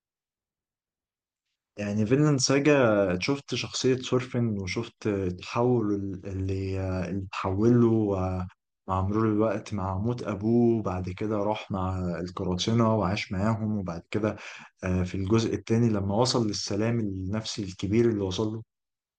يعني فينلاند ساجا شفت شخصية سورفن وشفت التحول اللي آه، اللي اتحوله آه، مع مرور الوقت مع موت أبوه بعد كده راح مع القراصنة وعاش معاهم وبعد كده آه، في الجزء التاني لما وصل للسلام النفسي الكبير اللي وصل له